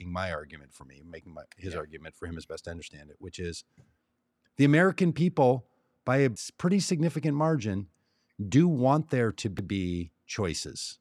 my argument for me. I'm making my, his yeah. argument for him as best I understand it, which is the American people by a pretty significant margin do want there to be choices.